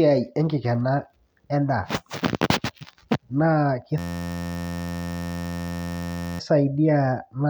enkikena endaa na kisaidia